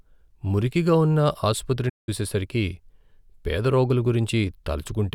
మురికిగా ఉన్న ఆసుపత్రిని చూసేసరికి, పేద రోగుల గురించి తలచుకుంటే